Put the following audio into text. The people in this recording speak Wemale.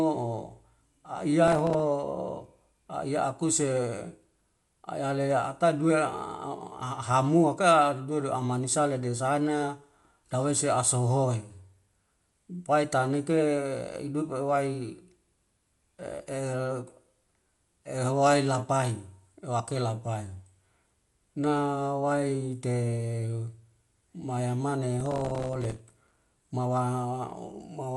aiyaiho aiyaakuse aiale atai duwe hamuake dudu amanisale desana dawese asohoe. upai taneke idupe ewai ehewai lapai ewake lapai, na waite may amaneho let mawa